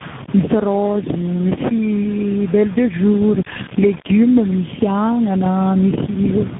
misy rôzy, misy belle de jour, légume, misy agnana,